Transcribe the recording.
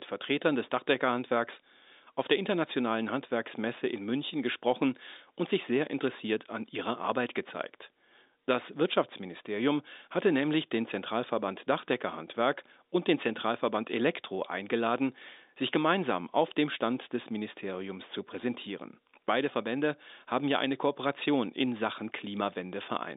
Vertretern des Dachdeckerhandwerks auf der Internationalen Handwerksmesse in München gesprochen und sich sehr interessiert an ihrer Arbeit gezeigt. Das Wirtschaftsministerium hatte nämlich den Zentralverband Dachdeckerhandwerk und den Zentralverband Elektro eingeladen, sich gemeinsam auf dem Stand des Ministeriums zu präsentieren. Beide Verbände haben ja eine Kooperation in Sachen Klimawende